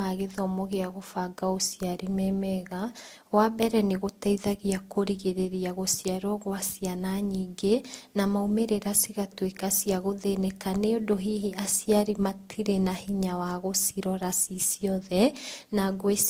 ma gĩthomo gĩa gũbanga ũciari me mega. Wa mbere, nĩgũteithagia kũrigĩrĩria gũciarwo gwa ciana nyingĩ na maumĩrĩra cigatuĩka cia gũthĩnĩka nĩ ũndũ hihi aciari matirĩ na hinya wa gũcirora ci ciothe na ngwĩciria